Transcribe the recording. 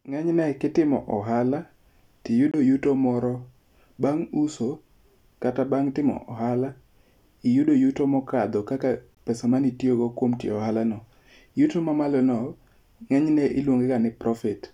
Ng'enyne kitimo ohala, tiyudo yuto moro bang' uso kata bang' timo ohala iyudo yuto mokadho kaka pesa mane itiyogo kuom tiyo ohalano, yuto mamalono, ng'enyne iluonge ga ni profit.